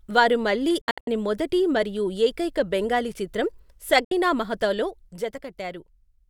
వారు మళ్ళీ అతని మొదటి మరియు ఏకైక బెంగాలీ చిత్రం సగీనా మహతోలో జతకట్టారు.